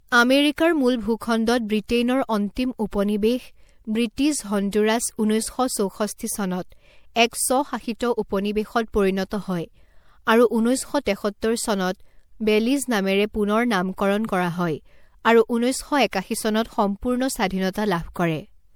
আমেৰিকাৰ মূল ভূখণ্ডত ব্ৰিটেইনৰ অন্তিম উপনিৱেশ ব্ৰিটিছ হণ্ডুৰাছ ঊনৈছ শ চৌষষ্ঠি চনত এক স্ব শাসিত উপনিৱেশত পৰিণত হয় আৰু ঊনৈছ শ তেসত্তৰ চনত বেলিজ নামেৰে পুনৰ নামকৰণ কৰা হয় আৰু ঊনৈছ শ একাশী চনত সম্পূৰ্ণ স্বাধীনতা লাভ কৰে।